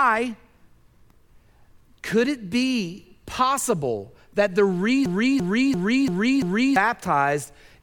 Could it be possible that the reason baptized